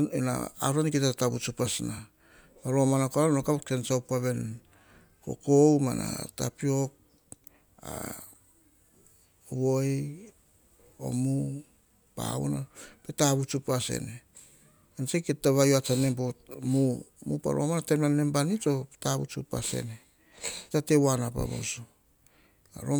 vene, aruan to kita tatavuts upas na romana kora tsam op voa veni, kokou, tapiok, voi, o mu, pauna, pe tavut upas ene. Ean tsa kita va u ar tsan neba o mu, mu tsom nebani tsa tavuts upas ene. Kita te voana pa voso.